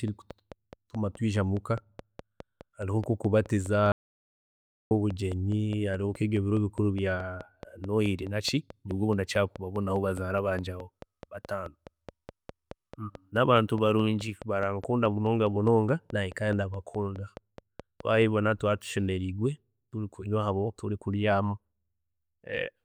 kuguma twiija muuka hariho nkokubatiza, nkobugyenyi hariho nk'ebyo biro bikuru bya nohiri naki, nibwe ndakira kubabona abo bazaara bangye abo bataano, nabantu barungi, ndabakunda munong munonga nanye kandi barankunda, tabugana turaba tushemeriirwe turi kurya hamwe turi kunywa hamwe